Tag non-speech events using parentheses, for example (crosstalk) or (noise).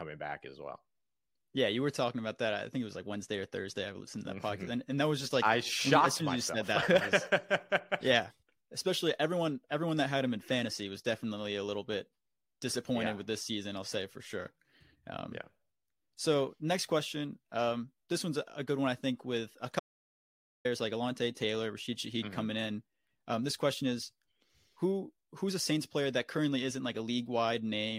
coming back as well. Yeah, you were talking about that. I think it was like Wednesday or Thursday. I listened to that podcast, mm-hmm. and, and that was just like I shocked when, as myself. You said that, was, (laughs) yeah, especially everyone everyone that had him in fantasy was definitely a little bit disappointed yeah. with this season. I'll say for sure. Um, yeah, so next question. Um, this one's a good one, I think, with a couple players like Alontae Taylor, Rashid Shaheed mm-hmm. coming in. Um, this question is who who's a Saints player that currently isn't like a league wide name